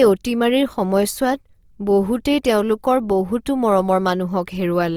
অতিমাৰীৰ সময়ছোৱাত বহুতেই তেওঁলোকৰ বহুতো মৰমৰ মানুহক হেৰুৱালে।